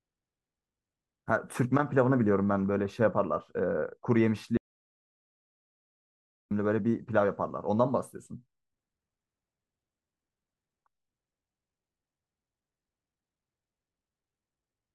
Ha, Türkmen pilavını biliyorum ben böyle şey yaparlar. Ee, kuru yemişli, üzümlü böyle bir pilav yaparlar. Ondan mı bahsediyorsun?